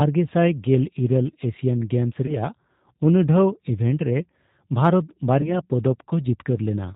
ᱵᱟᱨᱜᱮᱥᱟᱭ ᱜᱮᱞ ᱤᱨᱟᱹᱞ ᱮᱥᱤᱭᱟᱱ ᱜᱮᱢᱥ ᱨᱮᱭᱟᱜ ᱩᱱᱩᱰᱷᱟᱹᱣ ᱮᱵᱷᱮᱱᱴ ᱨᱮ ᱵᱷᱟᱨᱚᱛ ᱵᱟᱨᱭᱟ ᱯᱚᱫᱚᱠ ᱠᱚ ᱡᱤᱛᱠᱟᱹᱨ ᱞᱮᱱᱟ ᱾